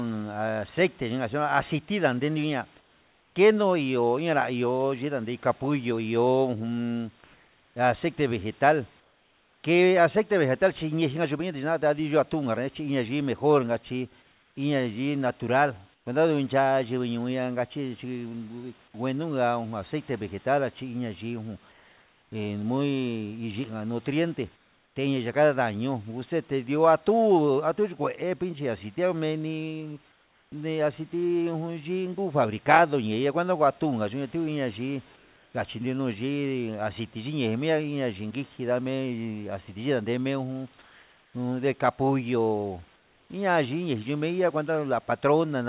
un aceite yikaxhiura ndidan nenu ña'a keno ihó nanrá ihó ho ninka ndiya pullo, yo uun aceite vegetal ke aceite vegetal chine jine ndeda tu anrei achi nayii mejór, gachi iin na yi natural ha yivii noña inka chi chí ngueno gan aceite vegetal achina yii ngun he muy nguiga nutriente deninika daño nguxete nriu atuu atuu kue kuichi aciti mini iin ni aciti nuu yin ngu fabricado ye'e nguando atunga yunatio ayii, ngachino nayidi aciti yii andi inka nguichi kindame aciti andeme jun de capullo iha yin ayimi iha nguado la patrona